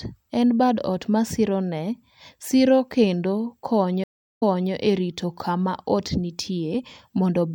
en bad ot ma sirone siro kendo konyo e rito kama ot nitie mondo